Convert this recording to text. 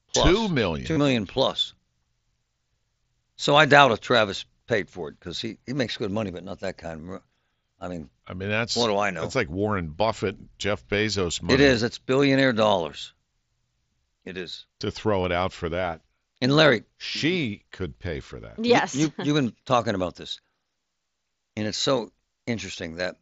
Plus. Two million. Two million plus. So I doubt if Travis paid for it because he, he makes good money, but not that kind. Of, I mean, I mean that's what do I know? That's like Warren Buffett, Jeff Bezos money. It is. It's billionaire dollars. It is. To throw it out for that. And Larry. She could pay for that. Yes. You, you, have been talking about this. And it's so interesting that